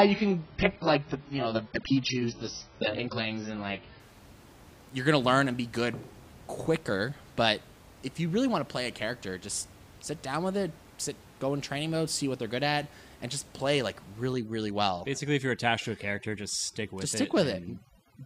you can pick like the you know the the Pichus, the the Inklings, and like you're gonna learn and be good quicker. But if you really want to play a character, just sit down with it, sit go in training mode, see what they're good at, and just play like really really well. Basically, if you're attached to a character, just stick with just it. Stick with and... it.